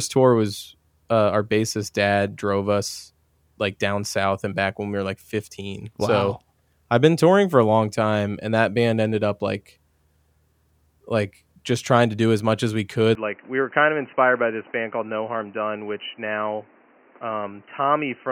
tour was uh, our bassist dad drove us like down south and back when we were like 15. Wow. So I've been touring for a long time, and that band ended up like like just trying to do as much as we could. Like we were kind of inspired by this band called No Harm Done, which now um, Tommy from